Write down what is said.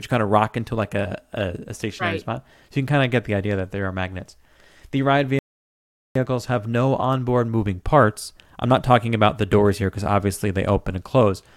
you kind of rock into like a, a, a stationary right. spot. So you can kind of get the idea that there are magnets. The ride vehicles have no onboard moving parts, I'm not talking about the doors here because obviously they open and close,